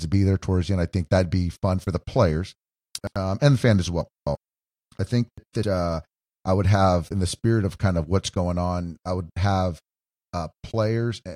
be there towards the end, I think that'd be fun for the players um, and the fan as well. I think that uh, I would have, in the spirit of kind of what's going on, I would have uh, players